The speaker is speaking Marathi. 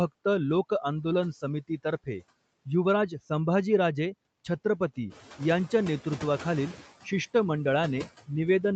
लोकआंदोलन समितीतर्फे युवराज संभाजीराजे छत्रपती यांच्या नेतृत्वाखालील शिष्टमंडळाने निवेदन